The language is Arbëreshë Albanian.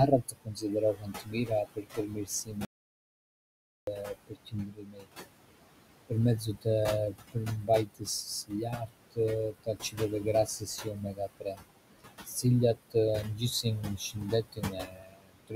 Arrat konsiderohen të mira për përmirësimin dhe përqendrimit për mezzo të përmbajtjes së lartë të acideve grassi si omega-tre, të cilat nxisin shëndetin e